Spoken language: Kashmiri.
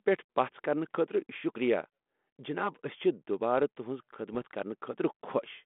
پیٹھ پژھ کرنہٕ خٲطرٕ شکریہ، جناب۔ أسۍ چھ دوبارٕ تہٕنز خدمت کرنہٕ خٲطرٕ خۄش۔